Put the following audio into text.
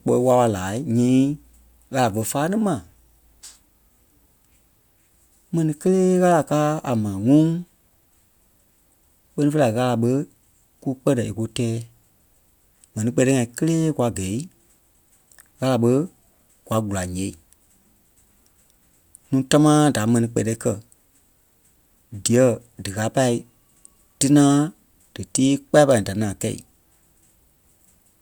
íkpɔɔi wála-wala laai nyii Ɣâla fé fâa ní ma. Ḿɛnii kélee Ɣâla káa a maa ŋuŋ kpɛ́ni fêi la Ɣâla ɓé kukpɛtɛ e kú tɛ́ɛ. M̀ɛnii kpɛtɛ-ŋai kélee kwa gɛ̀i Ɣâla ɓé kwa kulaa ǹyêei. Núu támaa da mɛni kpɛtɛɛ kɛ̀ díyɛ̂ dí káa pâi tina dí tíi kpaya-kpaya da ní ŋai kɛ̂i